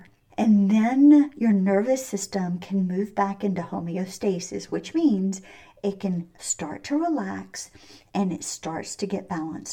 And then your nervous system can move back into homeostasis, which means it can start to relax and it starts to get balanced